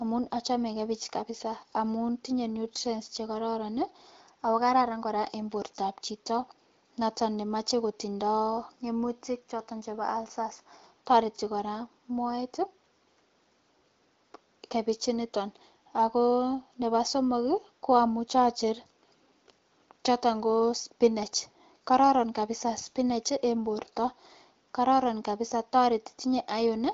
amun ochome kebich kabisa amun tinye nutrients chekororon ii ako kararan koraa en bortab chito noton nemoche kotindoo koimutik choton chebo ulcers kotoreti koraa moet ii kebich initon, sko nebo somok ii omuche ocher choton koo spinach kororon kabisa spinach en borto kororon kabisa toreti tinye iron